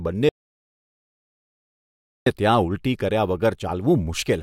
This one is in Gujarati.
બન્ને અને ત્યાં ઊલટી કર્યા વગર ચાલવું મુશ્કેલ